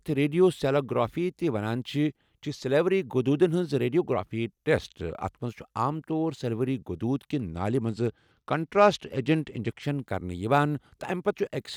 یَتھ ریڈیوسیالگرٛافی تہِ ونان چھِ چھِ سلایوری غدودن ہنز ریڈیوگرافک ٹؠسٹ اَتھ مَنٛز چھُ عام طور سلایوری غۆدوٗد کہِ نالہِ مَنٛز کَنٹراسٹ ایجَنٹُک اِنجَکشَن کَرنہٕ یِوان تہٕ اَمہِ پَتہٕ چھُ اؠکسرے